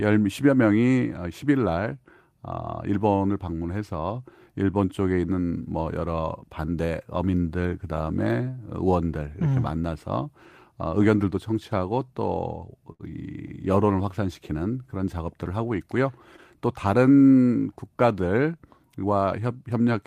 10여 명이 10일 어, 날 아, 일본을 방문해서 일본 쪽에 있는 뭐 여러 반대 어민들 그 다음에 의원들 이렇게 음. 만나서 어, 의견들도 청취하고 또 이 여론을 확산시키는 그런 작업들을 하고 있고요. 또 다른 국가들과 협,